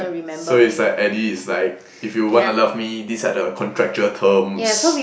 so is like Eddie is like if you wanna love me these are the contractual terms